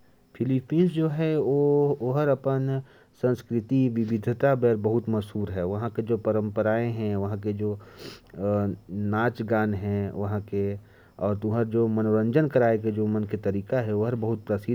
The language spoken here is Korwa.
फिलीपींस अपनी नृत्य, गायन और मनोरंजन के लिए बहुत मशहूर